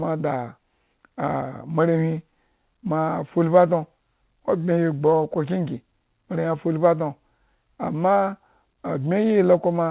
da a moarewhi ma fulbi a don, nwo, sko rayuwa ba ubmihi zga egiyi maybe nwo bmyeyi nnga nwo, amma obmyeyi he lo kuma